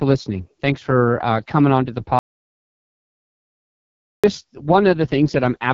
listening. Thanks for uh, coming onto the podcast. noticed one of the things that I'm